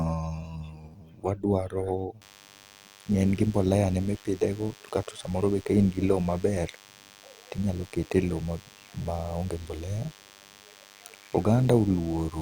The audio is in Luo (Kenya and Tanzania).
eeeh wadwaro, ne en gi mbolea ne mipidhego, kaeto samoro be kain gi lowo maber tinyalo kete e lowo maonge mbolea. Oganda oluoro